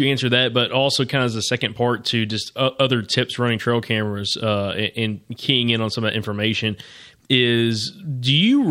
you answer that, but also kind of as the second part to just uh, other tips running trail cameras uh, and keying in on some of that information is do you